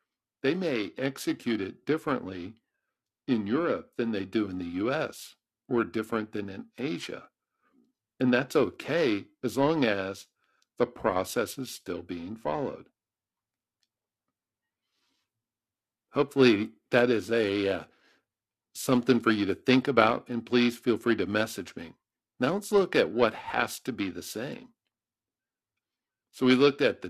they may execute it differently in Europe than they do in the US or different than in Asia. And that's okay as long as the process is still being followed. Hopefully, that is a uh, something for you to think about, and please feel free to message me. Now let's look at what has to be the same. So we looked at the